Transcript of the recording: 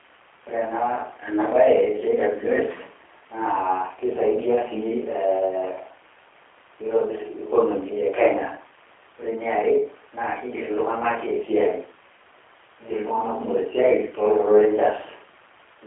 Ore ena bae e KWS, na kisaidia pee itobir economy ekenya. Ore eniare, naa keiger iltung'anak kumok esiai too lelo rangers.